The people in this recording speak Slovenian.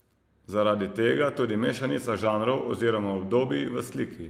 Zaradi tega tudi mešanica žanrov oziroma obdobij v sliki.